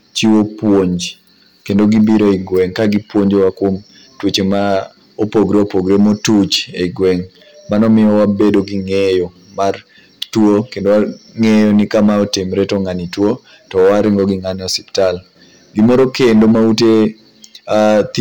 chiwo puonj, kendo gibiro e gweng' ka gipuonjowa kuom tuoche ma opogore opogore motuch egweng' mano miyo wabedo gi ng'eyo mar tuo kendo wang'eyo ni kamae otimre to ng'ani tuo to waringo gi ng'ani e osiptal. Gimoro kendo ma ute